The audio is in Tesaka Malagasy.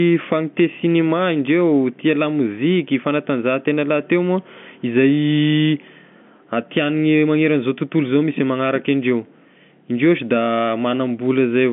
fagnite cinema indreo, tia lamoziky, fanatanjahantena laha teo moa izay, a tian'ny manera izao tontolo izao misy manaraka indreo, indreo shy da manam-bola zay